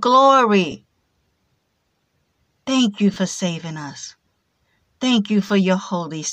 Glory. Thank you for saving us. Thank you for your Holy